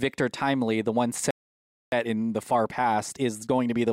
Victor Timely, the one set in the far past, is going to be the